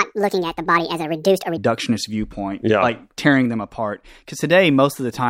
not looking at the body as a reduced or reductionist viewpoint, yeah. like tearing them apart. Because today, most of the time,